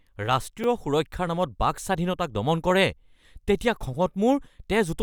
ৰাষ্ট্ৰীয় সুৰক্ষাৰ নামত বাক স্বাধীনতাক দমন কৰে তেতিয়া খঙত মোৰ তেজ